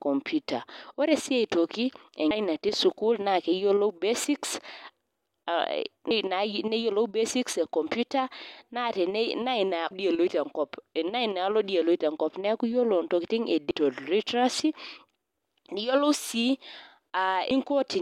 kompita. Ore siiaitoki enkerai natii sukuul naa keyiolou basics kompita naa inaalo dii elpito enkop. Neaku ore entokitin e digital literacy niyiolou sii aa eninko